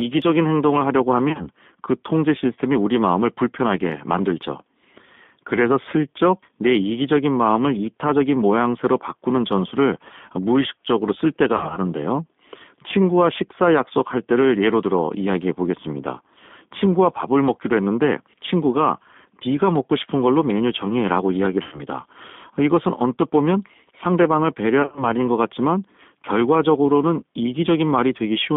이기적인 행동을 하려고 하면 그 통제 시스템이 우리 마음을 불편하게 만들죠. 그래서 슬쩍 내 이기적인 마음을 이타적인 모양새로 바꾸는 전술을 무의식적으로 쓸 때가 많은데요. 친구와 식사 약속할 때를 예로 들어 이야기해 보겠습니다. 친구와 밥을 먹기로 했는데 친구가 네가 먹고 싶은 걸로 메뉴 정해라고 이야기를 합니다. 이것은 언뜻 보면 상대방을 배려하는 말인 것 같지만 결과적으로는 이기적인 말이 되기